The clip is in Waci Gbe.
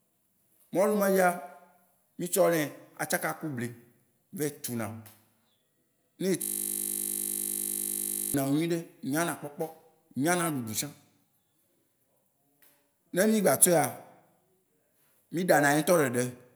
Mɔlu ma fia, mi tsɔ nɛ atsaka kou bli vayi tou na. Ne etsɔ- na nyui ɖe, nya na kpɔkpɔ, nya na ɖuɖu tsã. Ne mí gba tsɔea mí ɖa na ye ŋutɔ ɖeɖe